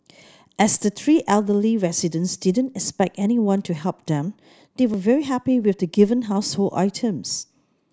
as the three elderly residents didn't expect anyone to help them they were very happy with the given household items